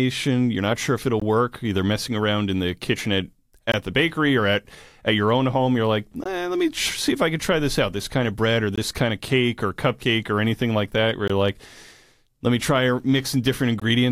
combination, you're not sure if it'll work, either messing around in the kitchen at, at the bakery or at, at your own home, you're like, eh, let me tr- see if I could try this out, this kind of bread or this kind of cake or cupcake or anything like that, where you're like, let me try mixing different ingredients